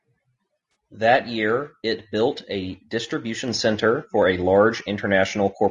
That year, it built a distribution center for a large international